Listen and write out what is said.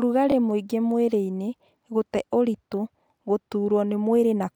ũrugarĩ mũingĩ mwĩrĩinĩ, gũte ũritũ, gũturwo nĩ mwĩrĩ na